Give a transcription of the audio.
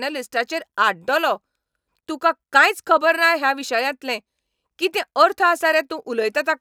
पॅनलिस्टाचेर आड्डलोः "तुका कांयच खबर ना ह्या विशयांतलें. कितें अर्थ आसा रे तूं उलयता